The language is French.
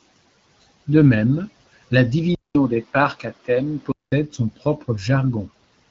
De même, la division des parcs à thèmes possède son propre jargon.